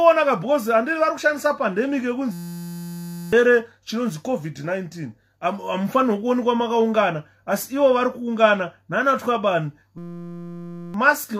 kuiona kabhikause handiri vari kushandisa pandemic yekunzi chirwere chinonzi covid-19 hamufaniri kuonekwa makaungana asi ivo vari kuungana nanatwa bani mamaski